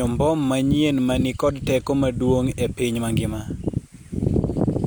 mbom manyien ma ni kod teko maduong' e piny mangima